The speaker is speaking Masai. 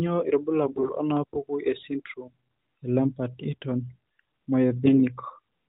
Kainyio irbulabul onaapuku esindirom eLambert Eaton myasthenic?